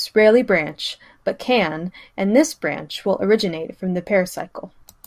rarely branch, but can, and this branch will originate from the pericycle.